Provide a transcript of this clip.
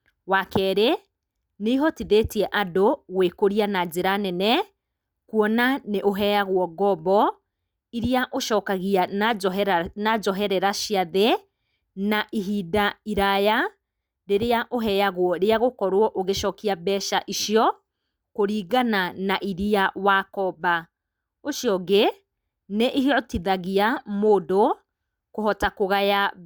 Wa kerĩ, nĩ ihotithĩtie andũ gwĩkũria na njĩra nene, kuona nĩũheagwo ngombo irĩa ũcokagia na njoherera cia thĩ na ihinda iraya rĩrĩa ũheagwo rĩa gũkorwo ũgĩcokia mbeca icio kũrĩngana na ĩrĩa wakomba. Ũcio ũngĩ ĩhotithagĩa mũndũ kũhota kũgaya